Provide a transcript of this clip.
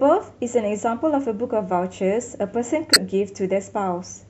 above is an example of a book of vouchers a person could give to their spouse